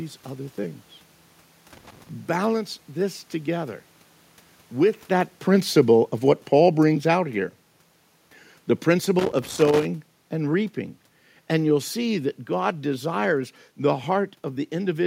these other things. Balance this together with that principle of what Paul brings out here the principle of sowing and reaping. And you'll see that God desires the heart of the individual